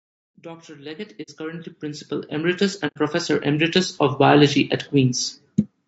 Doctor Leggett is currently Principal Emeritus and Professor Emeritus of Biology at Queen's.